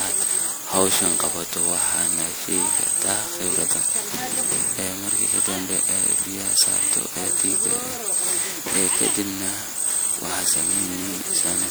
aad hawshan qabato, waxanaa sheegi kartaa khibradaada, marki danbe, ee biyaaha saarto, ee dirto, ee kadiib nah waxaa sameynesaa